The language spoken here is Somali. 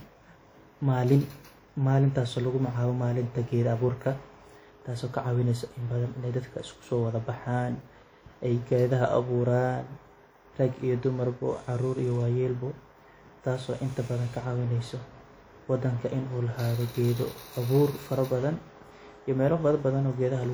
maalin. Maalintaas oo lugu magacaabo maalinta geed abuurka. Taas oo ka caawinaysa in badan in dadka usku soo wada baxaan, ay geedaha abuuran, rag iyo dumar, caruur iyo waayeel taas oo inta badan ka caawinayso wadanka in uu lahaado geedo abuur farabadan iyo meelo farabadan oo geedaha